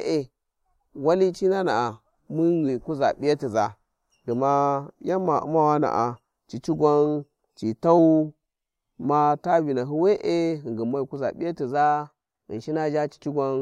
we`e wali ananda mun ghi kuza pi iystiza gma yan ma mawanaia cici gwan ci tau ma ta vinahy, we`e ghingni kuza piya tiza ghinshing zha cici gwan